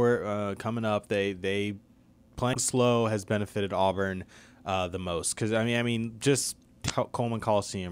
court uh, coming up, they they playing slow has benefited Auburn uh, the most because I mean I mean just Coleman Coliseum,